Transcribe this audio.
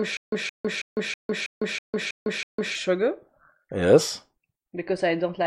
sugar. Yes. Because I don't